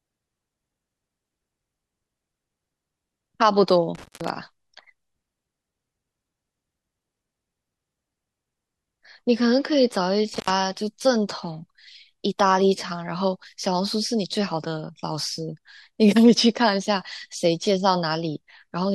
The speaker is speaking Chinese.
差不多，吧？你可能可以找一家就正统意大利餐，然后小红书是你最好的老师，你可以去看一下谁介绍哪里，然后